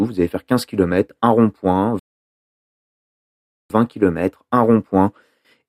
Vous allez faire 15 km, un rond-point, 20 km, un rond-point,